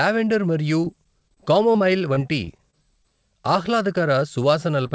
lavender మరియు chamomile వంటి ఆహ్లాదకర సువాసనలపై